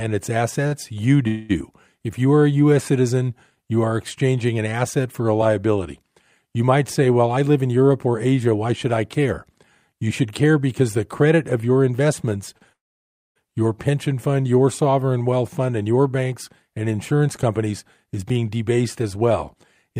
and its assets? You do. If you are a U.S. citizen, you are exchanging an asset for a liability. You might say, Well, I live in Europe or Asia. Why should I care? You should care because the credit of your investments, your pension fund, your sovereign wealth fund, and your banks and insurance companies is being debased as well. In